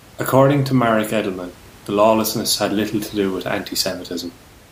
According to Marek Edelman the lawlessness had little to do with antisemitism.